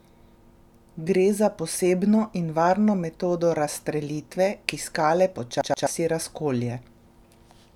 Gre za posebno in varno metodo razstrelitve, ki skale počasi razkolje.